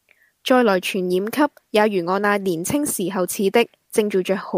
再來傳染給也如我那年青時候似的正做著好